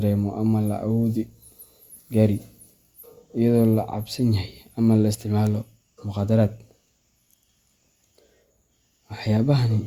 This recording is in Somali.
dareemo ama la wado gaari iyadoo la cabsan yahay ama la isticmaalo mukhaadaraad. Waxyaabahani